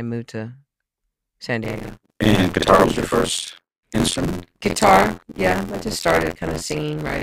moved to San Diego. And guitar was your first instrument? Guitar. Yeah. I just started kind of singing,